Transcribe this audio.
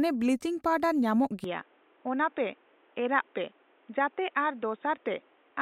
ᱚᱱᱮ bleaching powder ᱧᱟᱢᱚᱜ ᱜᱮᱭᱟ, ᱚᱱᱟ ᱯᱮ ᱮᱨᱟᱜᱼᱟ ᱯᱮ ᱡᱟᱛᱮ ᱟᱨ ᱫᱚᱥᱟᱨ ᱛᱮ